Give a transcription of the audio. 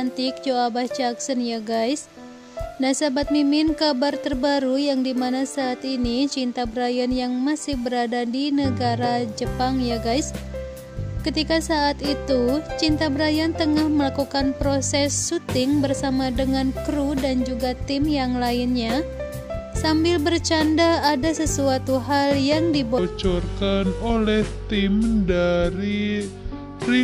cantik Joabah Jackson ya guys. Nah sahabat Mimin kabar terbaru yang dimana saat ini Cinta Brian yang masih berada di negara Jepang ya guys Ketika saat itu, Cinta Brian tengah melakukan proses syuting bersama dengan kru dan juga tim yang lainnya. Sambil bercanda, ada sesuatu hal yang dibocorkan oleh tim dari